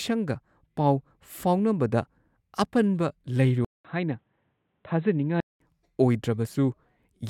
ꯂꯣꯏꯁꯪꯒ ꯄꯥꯎ ꯐꯥꯎꯅꯕꯗ ꯑꯄꯟꯕ ꯂꯩꯔꯣꯏ ꯍꯥꯏꯅ ꯊꯥꯖꯅꯤꯡꯉꯥꯏ ꯑꯣꯏꯗ꯭ꯔꯕꯁꯨ